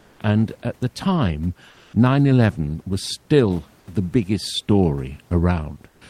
And at the time, 9 11 was still the biggest story around.